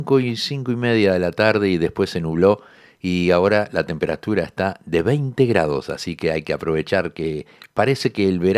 y 5 y media de la tarde y después se nubló y ahora la temperatura está de 20 grados, así que hay que aprovechar que parece que el